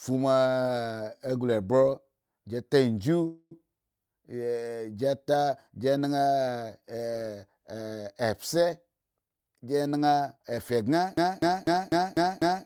fu moa a anglu moho gi ta abhu gi ta gi naha embze gi naha a fyekye